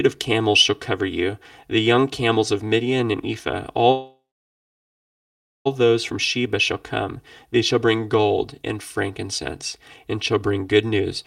of camels shall cover you. The young camels of Midian and Ephah, all those from Sheba shall come. They shall bring gold and frankincense, and shall bring good news